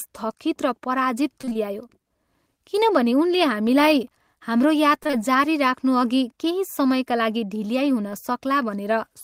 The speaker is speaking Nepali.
थकित र पराजित तुल्यायो किनभने उनले हामीलाई हाम्रो यात्रा जारी राख्नुअघि केही समयका लागि ढिल्याई हुन सक्ला भनेर